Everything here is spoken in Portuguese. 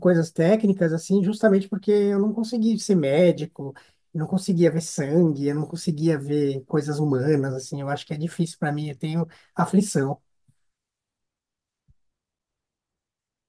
coisas técnicas, assim, justamente porque eu não conseguia ser médico, eu não conseguia ver sangue, eu não conseguia ver coisas humanas, assim, eu acho que é difícil para mim, eu tenho aflição.